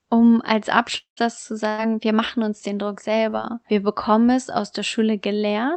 um als Abschluss das zu sagen, wir machen uns den Druck selber. Wir bekommen es aus der Schule gelehrt